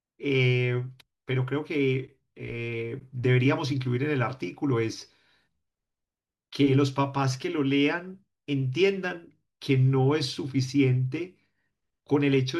eh, pero creo que eh, deberíamos incluir en el artículo es que los papás que lo lean entiendan que no es suficiente con el hecho